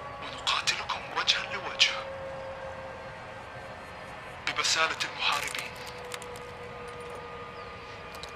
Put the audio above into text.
رسالة المحاربين